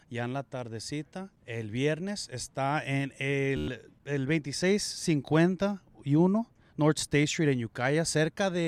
ya en la tardecita el viernes está en el, el 2651 North State Street en Ukiah, cerca de